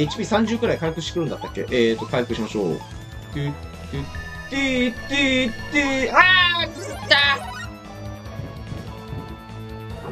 HP30 くらい回復してくるんだったっけえーと、回復しましょう。てあーっ